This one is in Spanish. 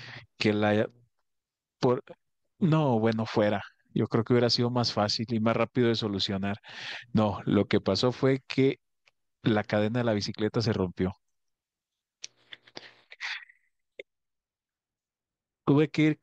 que la... Por... No, bueno, fuera. Yo creo que hubiera sido más fácil y más rápido de solucionar. No, lo que pasó fue que la cadena de la bicicleta se rompió. Tuve que ir